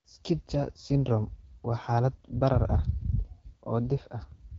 Schnitzler syndrome waa xaalad barar ah oo dhif ah.